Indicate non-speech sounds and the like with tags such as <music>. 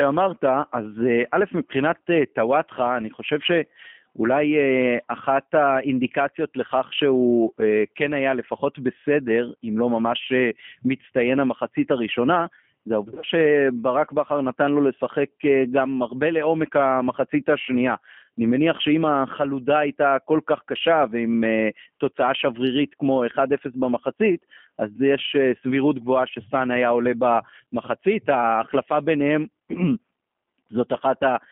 שאמרת, אז אה, א', מבחינת אה, טוואטחה, אני חושב שאולי אחת האינדיקציות לכך שהוא כן היה לפחות בסדר, אם לא ממש מצטיין המחצית הראשונה, זה העובדה שברק בכר נתן לו לשחק אה, גם הרבה לעומק המחצית השנייה. אני מניח שאם החלודה הייתה כל כך קשה ועם אה, תוצאה שברירית כמו 1-0 במחצית, אז יש אה, סבירות גבוהה שסאן היה עולה במחצית, ההחלפה ביניהם <clears throat> זאת אחת